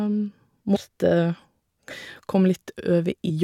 må hvert komme litt over i